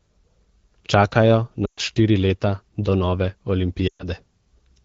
Čakajo štiri leta do nove olimpiade.